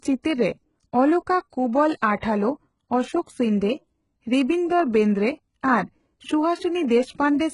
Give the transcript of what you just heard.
ᱪᱤᱛᱟᱹᱨ ᱨᱮ ᱚᱞᱚᱠᱟ ᱠᱩᱵᱚᱞ ᱟᱴᱷᱟᱞᱳ, ᱚᱥᱚᱠ ᱥᱤᱱᱰᱮ, ᱨᱤᱵᱤᱱᱫᱚᱨᱚ ᱵᱮᱨᱫᱮ ᱟᱨ ᱥᱩᱦᱟᱥᱤᱱᱤ ᱫᱮᱥᱯᱟᱱᱰᱮ